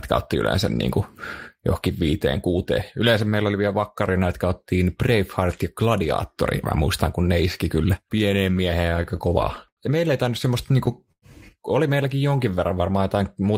että kautta yleensä niin kuin johonkin viiteen, kuuteen. Yleensä meillä oli vielä vakkarina, että kauttiin Braveheart ja Gladiatori. Mä muistan, kun ne iski kyllä pieneen mieheen aika kovaa. Ja meillä ei tainnut semmoista niinku oli meilläkin jonkin verran varmaan jotain